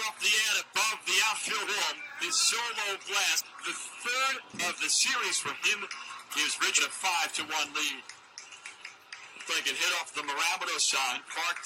off the end above the outfield wall. His solo blast, the third the series for him, gives Richmond a 5 to 1 lead. Looks like it hit off the Marabito sign, parked